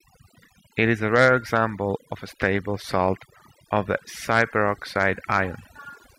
It is a rare example of a stable salt of the superoxide ion.